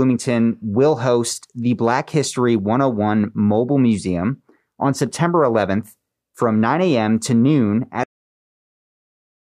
Bloomington will host the Black History 101 Mobile Museum on September 11th from 9 a.m. to noon at